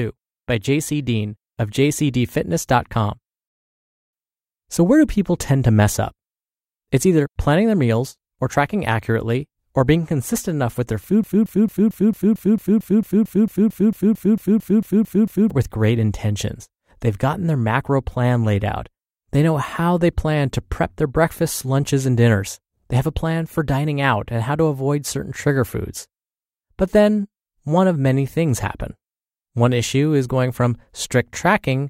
2 by JC Deen of jcdfitness.com. So, where do people tend to mess up? It's either planning their meals, or tracking accurately, or being consistent enough with their food with great intentions. They've gotten their macro plan laid out. They know how they plan to prep their breakfasts, lunches, and dinners. They have a plan for dining out and how to avoid certain trigger foods. But then, one of many things happen. One issue is going from strict tracking